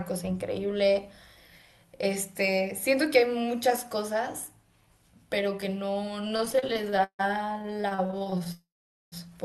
cosa increíble. Este, siento que hay muchas cosas pero que no, no se les da la voz,